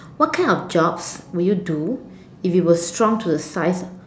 what kind of jobs would you do if you were shrunk to the size